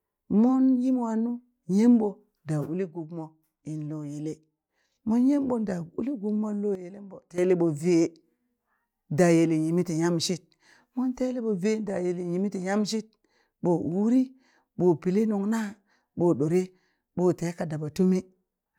Monyi mwannu yemɓo da uli gubmo in loyele mon yemɓo da uli gubmon lo yelen ɓo teleɓo vee da yele yimiti yamshit mon teleɓo vee da yele yimiti yamshit ɓo wuri ɓo pili nung na ɓo ɗore ɓo teka daba tumi